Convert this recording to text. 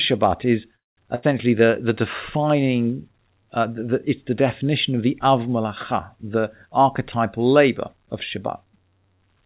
Shabbat is essentially the, the defining uh, the, it's the definition of the av the archetypal labor of Shabbat.